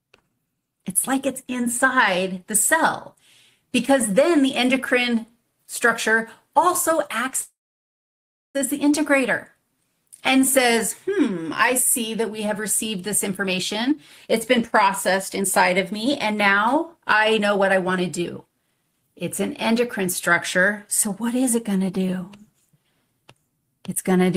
It's like it's inside the cell because then the endocrine structure also acts as the integrator and says, hmm, I see that we have received this information. It's been processed inside of me, and now I know what I want to do. It's an endocrine structure. So what is it going to do? It's going to